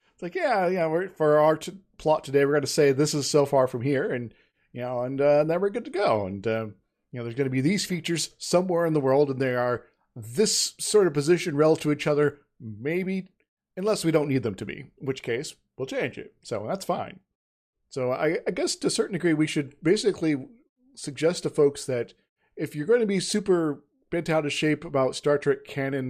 like, yeah, yeah, for our t- plot today, we're going to say this is so far from here and, you know, and, uh, then we're good to go. And, uh, you know, there's going to be these features somewhere in the world and they are this sort of position relative to each other, maybe, unless we don't need them to be, which case we'll change it. So that's fine. So I, I guess to a certain degree, we should basically suggest to folks that if you're going to be super bent out of shape about Star Trek canon